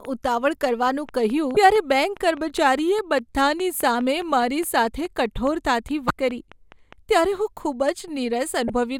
ઉતાવળ કરવાનું કહ્યું ત્યારે બેંક કર્મચારીએ બધાંની સામે મારી સાથે કઠોરતાથી કરી ત્યારે હું ખૂબ જ નીરસ અનુભવી